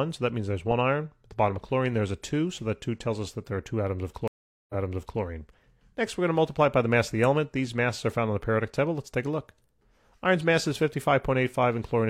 so that means there's one iron. At the bottom of chlorine, there's a two, so that two tells us that there are two atoms of chlorine. Next, we're gonna multiply by the mass of the element. These masses are found on the periodic table. Let's take a look. Iron's mass is 55.85 and chlorine